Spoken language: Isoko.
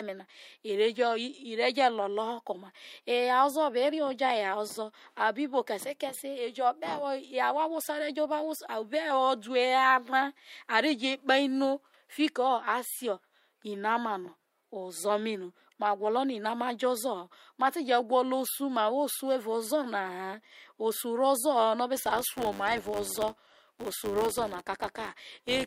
ozoro be roja eya ozoro a bi bo kese kese a kpe ewe ohwo awu sa re jo̱ obe du eya na a ve je kpano fiki a si inama no ozoro mai no ma iki ma wo ho magwolo osu ma wo